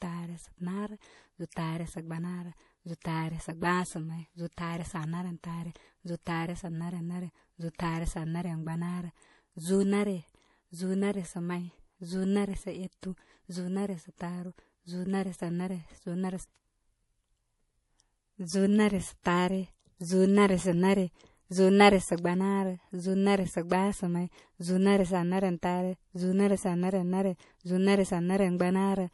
zūūtaa re sanaarək, zūūtaaru sagbanarə, zūūtaaresagbasamay, zūūtaare sa anarentaare, zūū taare sa a narenare, zūūtaare sa a naren gbanarə zūūnare zūūnare sa may, zūū nare sa etu, zūū nare sa taaru, zūū nare sa nare, zūūtaare sa a narengbanarə zuarūnare zūūnare sa may, zūū naresa etu, zūū nare sa taaru, zūū nare sa nare zūū nare-zūū nare sa tare, zūū nare sa nare, zūū nare sagbanarə, zūū nare sagbasa may zūūnare sa anarentaare, zūū nare sa anarenare, zūū nare sa anarengbanarə.